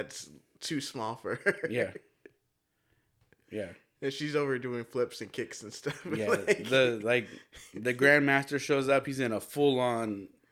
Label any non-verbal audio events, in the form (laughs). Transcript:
that's too small for her. Yeah. (laughs) Yeah and she's over doing flips and kicks and stuff. (laughs) Yeah, like, the like the grandmaster shows up. He's in a full on